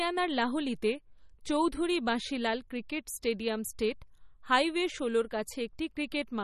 হরিয়ানার লাহলিতে Chaudhary Bansi Lal cricket stadium state highway ষোলোর কাছে একটি ক্রিকেট